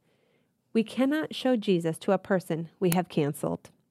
We cannot show Jesus to a person we have canceled.